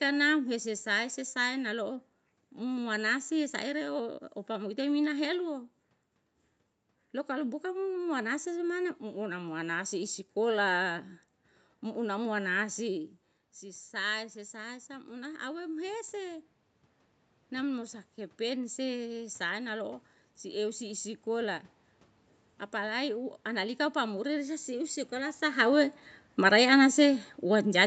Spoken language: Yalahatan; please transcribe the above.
nau hese sai sesai naloo umanasi seere o opamute minahelu loka buka mo manase mana muna manasi isi iskola muna manasi sisae sisasa muna awemhese namusah kepense sana lo siew si isikola apalae u analika pamuri risi usikalaha hue marea anase uang